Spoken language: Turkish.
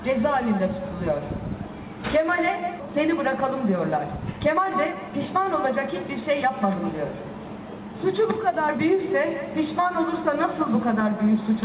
cezaevinde tutuluyor. Kemal'e seni bırakalım diyorlar. Kemal de pişman olacak hiçbir şey yapmadım diyor. Suçu bu kadar büyükse pişman olursa nasıl bu kadar büyük suçu